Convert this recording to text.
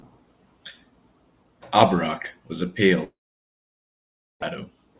Abarrach was a pale, shadow.